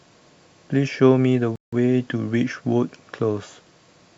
Please Show Me The Way to Ridgewood Close